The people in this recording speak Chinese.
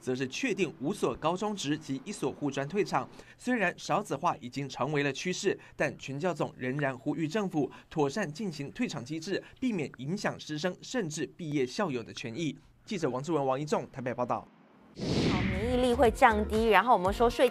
则是确定五所高中职及一所护专退场。虽然少子化已经成为了趋势，但全教总仍然呼吁政府妥善进行退场机制，避免影响师生甚至毕业校友的权益。记者王志文、王一众台北报道，免疫力会降低，然后我们说睡